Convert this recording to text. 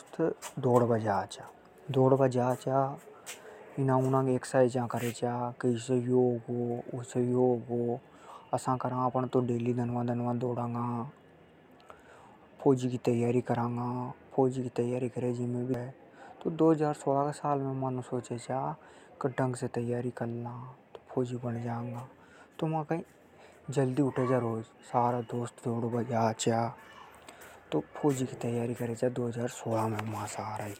भायला दौड़बा जाचा। इनांग उनांग एक्सरसाइज करेचा के ईसे यो होगो उसे यो होगो। असा करा अपण तो डेली दनवा दनवा दोडांगा। फौजी की तैयारी करांगा। फौजी की तैयारी करे जिमे भी दोडे़। दो हजार सोल्ह का साल में मा यू सोचे चा के ढंग से तैयारी कर ला। फौजी बण जांगा। तो मा कई जल्दी उठे चा रोज सारा दोस्त दौड़बा जाचा। तो फौजी की तैयारी करेचा मा सारा भायला।